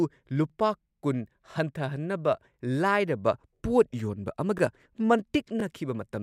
ꯂꯨꯄꯥ ꯲꯰ ꯍꯟꯊꯍꯟꯅꯕ ꯂꯥꯏꯔꯕ ꯄꯣꯠ ꯌꯣꯟꯕ ꯑꯃꯒ ꯃꯟꯇꯤꯛꯅꯈꯤꯕ ꯃꯇꯝꯗ